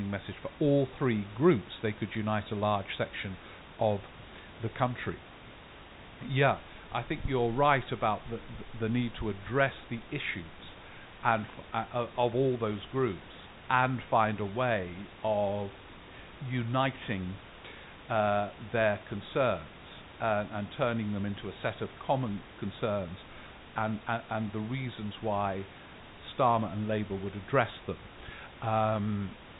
message for all three groups, they could unite a large section of the country. Yeah, I think you're right about the, the, the need to address the issues and f- uh, uh, of all those groups and find a way of uniting uh, their concerns and, and, turning them into a set of common concerns and, and, and the reasons why Starmer and Labour would address them. Um,